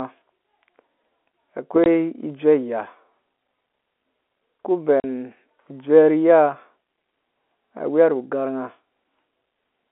akwoi ijueya ko ben jue ri ya a weya ru gar ngha